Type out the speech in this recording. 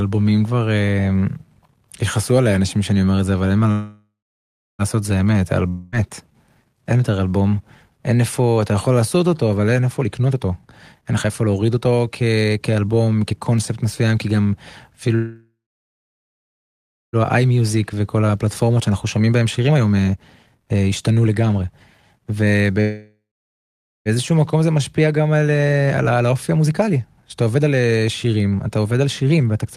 אלבומים כבר אה, יכעסו עליי אנשים שאני אומר את זה, אבל אין מה לעשות, זה אמת, האלבום מת. אין יותר אלבום, אין איפה, אתה יכול לעשות אותו, אבל אין איפה לקנות אותו. אין לך איפה להוריד אותו כ- כאלבום, כקונספט מסוים, כי גם אפילו ה-i-music וכל הפלטפורמות שאנחנו שומעים בהם שירים היום אה, אה, השתנו לגמרי. ובאיזשהו מקום זה משפיע גם על, אה, על, ה- על האופי המוזיקלי. כשאתה עובד על אה, שירים, אתה עובד על שירים ואתה